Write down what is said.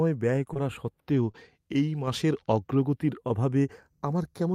ব্যয় করা সত্ত্বেও এই মাসের অগ্রগতির অভাবে আমার কেমন